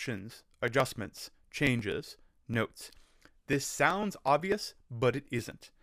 corrections, adjustments, changes, notes. This sounds obvious, but it isn't.